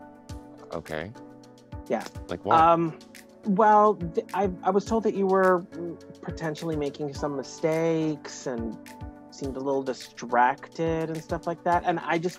Okay. Yeah. Like what? Um, well, th- I, I was told that you were potentially making some mistakes and seemed a little distracted and stuff like that. And I just